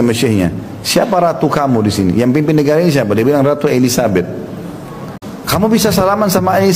sama syekhnya, siapa ratu kamu di sini? Yang pimpin negara ini siapa? Dia bilang Ratu Elizabeth. Kamu bisa salaman sama